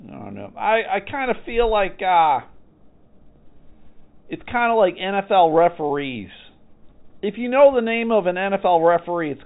I don't know. I, I kind of feel like uh, it's kind of like NFL referees. If you know the name of an NFL referee, it's